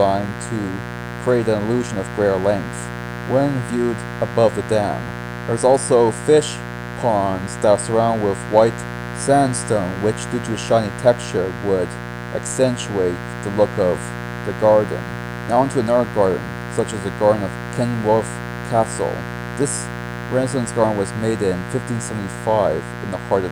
designed to create an illusion of greater length when viewed above the dam. There's also fish ponds that are surrounded with white sandstone, which due to its shiny texture would accentuate the look of the garden. Now onto another garden, such as the garden of Kenilworth Castle. This Renaissance garden was made in 1575 in the heart of